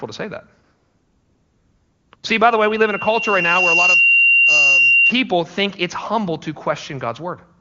to say that. See, by the way, we live in a culture right now where a lot of um, people think it's humble to question God's word.